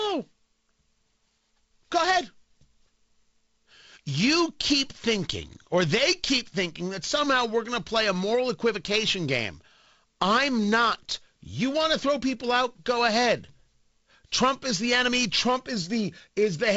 whoa. Go ahead. You keep thinking, or they keep thinking, that somehow we're going to play a moral equivocation game. I'm not. You want to throw people out? Go ahead. Trump is the enemy. Trump is the is the